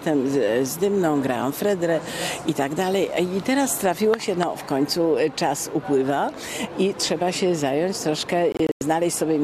z, z Dymną, grałam Fredrę i tak dalej. I teraz trafiło się, no w końcu czas upływa i trzeba się zająć troszkę, y, znaleźć sobie